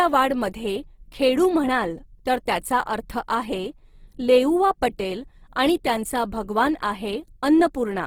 मधे खेडू म्हणाल तर त्याचा अर्थ आहे, लेऊआ पटेल आणि त्यांचा भगवान आहे अन्नपूर्णा!